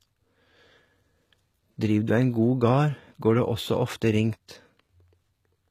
Driv du ein god gard , går det også ofte ringt.